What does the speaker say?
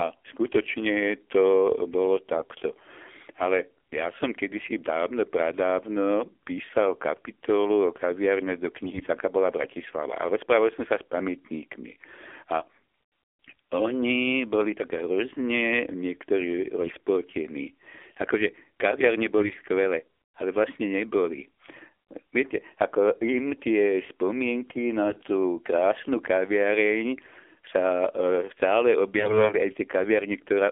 A skutočne to bolo takto. Ale ja som kedysi dávno, pradávno písal kapitolu o kaviarne do knihy Taká bola Bratislava a rozprával som sa s pamätníkmi. A oni boli tak hrozne niektorí rozpotení. Akože kaviarne boli skvelé, ale vlastne neboli. Viete, ako im tie spomienky na tú krásnu kaviareň sa eh, stále objavovali aj tie kaviarne, ktorá